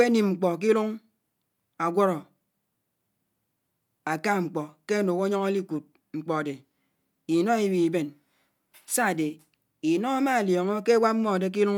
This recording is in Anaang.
núm mkpò kílùñ ágwóró áká mkpó ké ánùñ ányóñ álíkùd mkpódé, inó íwíbén sádé ínó ámálióñó kéwá mmódé kílùñ